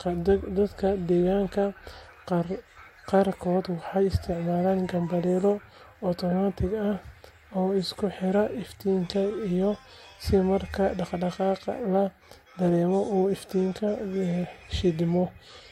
deegaanka qaarkood waxay isticmaalaan gambaleelo otomaatig ah oo isku xira iftiinka si marka dhaqdhaqaaq la dareemo uu iftiinku shidmo